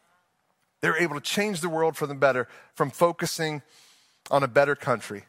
They were able to change the world for the better from focusing on a better country.